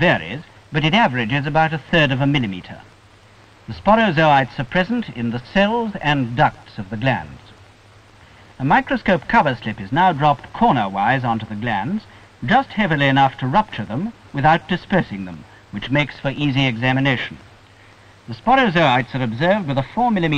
varies, but it averages about a third of a millimeter. The sporozoites are present in the cells and ducts of the glands. A microscope cover slip is now dropped cornerwise onto the glands, just heavily enough to rupture them without dispersing them, which makes for easy examination. The sporozoites are observed with a 4 millimeter